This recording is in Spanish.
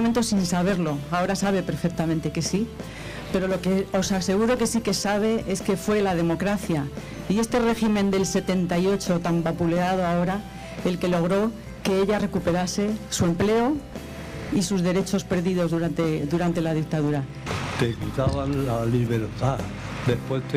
momento sin saberlo, ahora sabe perfectamente que sí, pero lo que os aseguro que sí que sabe es que fue la democracia y este régimen del 78 tan vapuleado ahora el que logró que ella recuperase su empleo y sus derechos perdidos durante, durante la dictadura. Te quitaban la libertad, después te